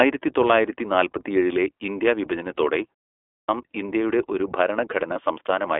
ആയിരത്തി തൊള്ളായിരത്തി നാല്പത്തിയേഴിലെ ഇന്ത്യാ വിഭജനത്തോടെ ആസാം ഇന്ത്യയുടെ ഒരു ഭരണഘടനാ സംസ്ഥാനമായി